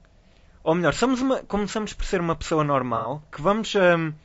ou melhor somos uma começamos por ser uma pessoa normal que vamos um, uh,